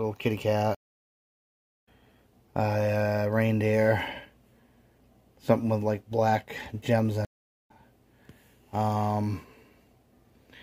little kitty cat. Uh, reindeer something with like black gems in Um,